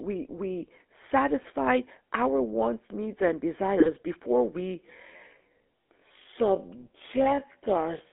we we satisfy our wants needs and desires before we subject